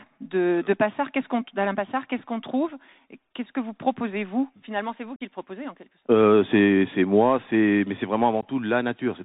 de, Passard, qu'est-ce qu'on, d'Alain Passard, qu'est-ce qu'on trouve Qu'est-ce que vous proposez, vous Finalement, c'est vous le proposez, en quelque sorte euh, c'est, moi, mais c'est vraiment avant tout la nature.